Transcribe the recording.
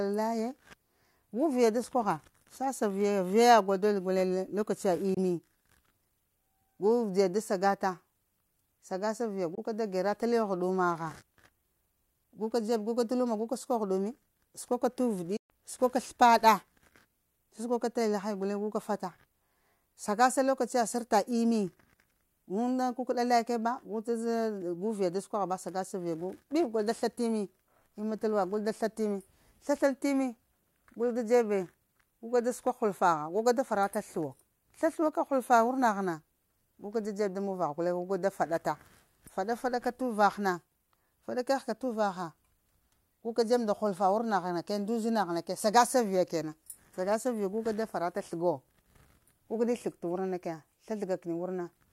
agal laya gu viya da sukaha sasa viya, viyaya gull dothowo gullen lokociya emmi gu viya da shagata shagasa viya guka da gera li ghudumaha guka jebbe tuluma gella shuka ghudumi shuka uvaɗi shuka thappada sasuka taya lahaya gullen gu fata kukada laya keba guviya da shukahaba gu shagasa gu viya da sukahaba bowo gull da tha. a emmi thalwa gul da tha. a emmi tha. a ta emmi guka da suka hulfaha guka da farata thuwa thathowaka hulfa wuranaha na guka da jebbe da muvaha gullen da fadata fadafaka ta uvahana tadda keheta uvahara guk a da jebba nda hulfa wuranahana kaya nda uzina ha kaya shagasa viya kenan shagasa viya guka da tarata thagowo guka da thagowo ta wurnana kaya tha thagakani ta wurna